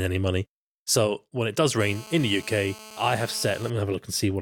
any money. So when it does rain in the UK, I have set, let me have a look and see what